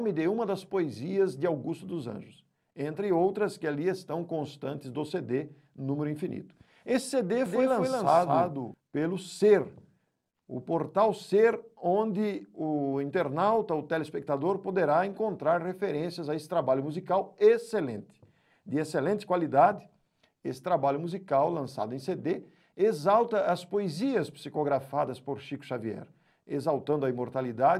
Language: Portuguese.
de uma das poesias de Augusto dos Anjos, entre outras que ali estão constantes do CD Número Infinito. Esse CD foi lançado pelo Ser, o portal Ser, onde o internauta, o telespectador, poderá encontrar referências a esse trabalho musical excelente, de excelente qualidade. Esse trabalho musical, lançado em CD, exalta as poesias psicografadas por Chico Xavier, exaltando a imortalidade